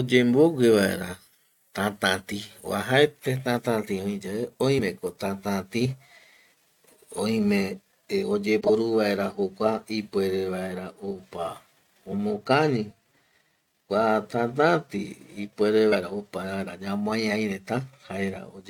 Oyembogue vaera tatati oajaete tatati oiyae, oimeko tatati oime oyeporu vaera jokua ipuere vaera opa omokañi kua tatati, ipuere vaera opa ara ñamoaiai reta kua tatati jaera